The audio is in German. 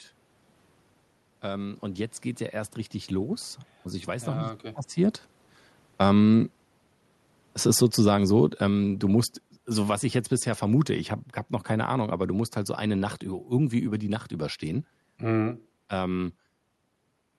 Ähm, und jetzt geht ja erst richtig los. Also ich weiß noch ja, nicht, okay. was passiert. Ähm, es ist sozusagen so, ähm, du musst, so was ich jetzt bisher vermute, ich habe hab noch keine Ahnung, aber du musst halt so eine Nacht über, irgendwie über die Nacht überstehen. Mhm. Ähm,